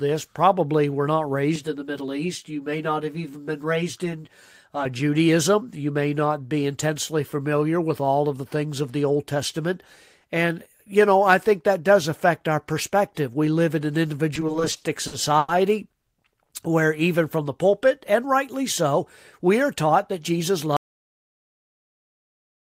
this, probably were not raised in the Middle East. You may not have even been raised in uh, Judaism. You may not be intensely familiar with all of the things of the Old Testament. And, you know, I think that does affect our perspective. We live in an individualistic society where even from the pulpit, and rightly so, we are taught that Jesus loves